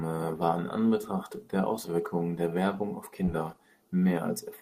war in Anbetracht der Auswirkungen der Werbung auf Kinder mehr als